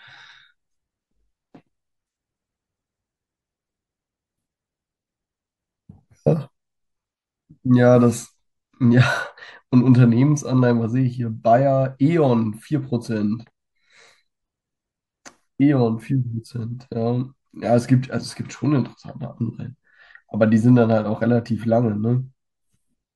Ach, Ja, das, ja. Und Unternehmensanleihen, was sehe ich hier? Bayer, E.ON 4%. E.ON 4%. Ja. Ja, es gibt, also es gibt schon interessante Anleihen. Aber die sind dann halt auch relativ lange, ne?